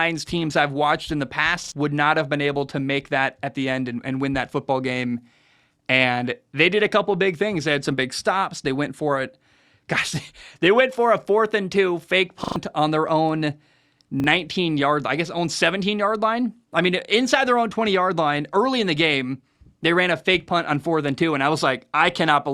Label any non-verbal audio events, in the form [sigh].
Lions teams I've watched in the past would not have been able to make that at the end and, and win that football game. And they did a couple big things. They had some big stops, they went for it gosh, [laughs] they went for a fourth and two fake punt on their own 19 yard, I guess, own 17 yard line. I mean, inside their own 20 yard line early in the game, they ran a fake punt on fourth and two. And I was like, I cannot